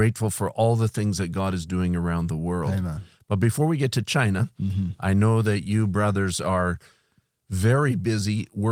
grateful for all the things that God is doing around the world. Amen. But before we get to China, mm-hmm. I know that you brothers are very busy